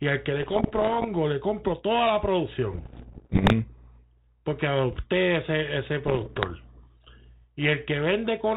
y al que le compro hongos le compro toda la producción. Mm. Porque adopté ese, ese productor. Y el que vende